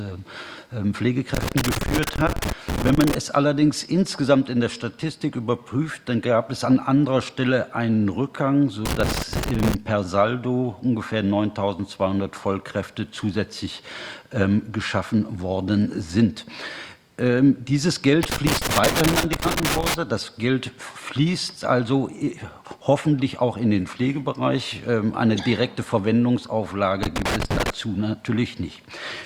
ähm, äh, ähm, Pflegekräften geführt hat. Wenn man es allerdings insgesamt in der Statistik überprüft, dann gab es an anderer Stelle einen einen Rückgang, sodass ähm, per Saldo ungefähr 9200 Vollkräfte zusätzlich ähm, geschaffen worden sind. Ähm, dieses Geld fließt weiterhin an die Krankenhäuser. Das Geld fließt also äh, hoffentlich auch in den Pflegebereich. Ähm, eine direkte Verwendungsauflage gibt es dazu natürlich nicht.